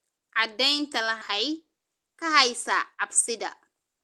Cadaynta waxay kaxaysaa cabsida.